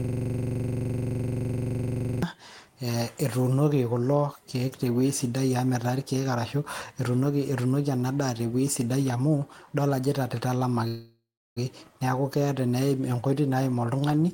etuunoki enadaa tewoi sidai amu idol ajo italamaki neaku keetae ewoi naim oltungani